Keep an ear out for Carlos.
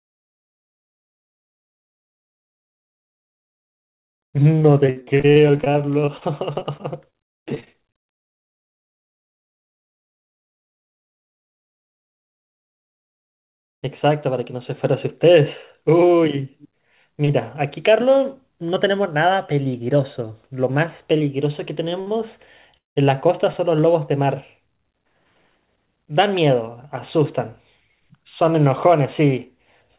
no te creo, Carlos. Exacto, para que no se fuera hacia ustedes. Uy. Mira, aquí, Carlos, no tenemos nada peligroso. Lo más peligroso que tenemos en la costa son los lobos de mar. Dan miedo, asustan. Son enojones, sí.